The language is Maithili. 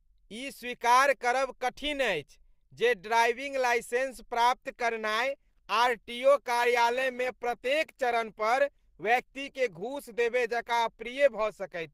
ई स्वीकार करब कठिन अछि जे ड्राइविंग लाइसेंस प्राप्त करनाय आरटीओ कार्यालयमे प्रत्येक चरण पर व्यक्तिकेँ घूस देबय जकाँ अप्रिय भऽ सकैत